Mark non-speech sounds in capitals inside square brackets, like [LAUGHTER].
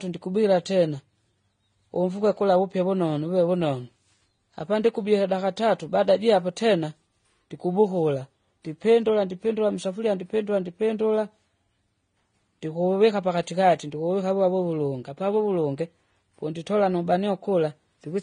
ndikubwira tena, [NOISE] umvuke kula wupye vunonu uwe wunonu. Apa ndikubye daka tatu baada japo tena, ndikubukula, ndipindula ndipindula musafuria ndipindula ndipindula, ndiukuvuvika apakatikati ndukuvuvika vuva vuvulunga pavuvulunge apavuvulunge, ponditola kula ndikwisa